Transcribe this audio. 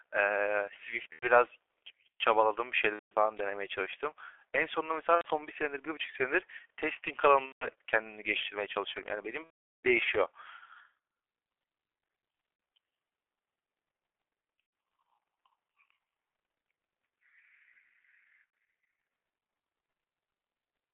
e, Swift'te biraz çabaladım bir şeyler falan denemeye çalıştım. En sonunda mesela son bir senedir, bir buçuk senedir testing alanında kendimi geliştirmeye çalışıyorum. Yani benim değişiyor.